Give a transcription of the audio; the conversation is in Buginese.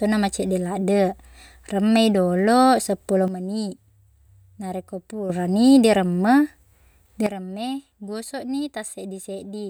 to na maceddeq laddeq. Remme i doloq seppuloh menit. Narekko purani diremme- diremme, gosokni tasseddi-seddi.